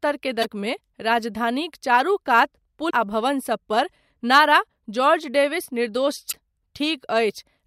के दशकमे राजधानीक चारू कात पुल आ भवन सब पर नारा जॉर्ज डेविस निर्दोष ठीक अछि,